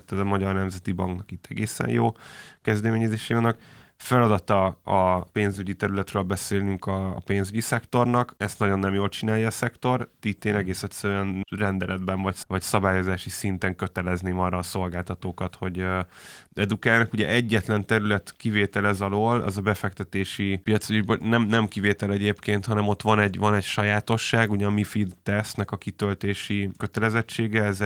a Magyar Nemzeti Banknak itt egészen jó kezdeményezésé vannak feladata a pénzügyi területről beszélünk a, a pénzügyi szektornak, ezt nagyon nem jól csinálja a szektor, itt én egész egyszerűen rendeletben vagy, vagy szabályozási szinten kötelezném arra a szolgáltatókat, hogy edukálnak. Ugye egyetlen terület kivétel ez alól, az a befektetési piac, nem, nem kivétel egyébként, hanem ott van egy, van egy sajátosság, ugye a MIFID tesztnek a kitöltési kötelezettsége, ez